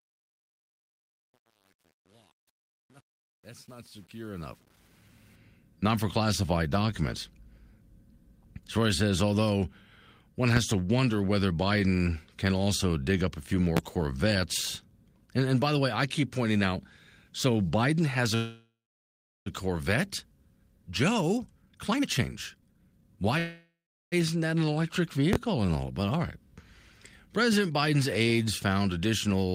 Now he'll say, well, that garage is locked. That's not secure enough. Not for classified documents. Troy says, although one has to wonder whether Biden can also dig up a few more Corvettes. And, and by the way, I keep pointing out so Biden has a Corvette? Joe, climate change. Why isn't that an electric vehicle and all? But all right. President Biden's aides found additional